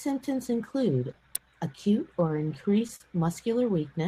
Symptoms include acute or increased muscular weakness,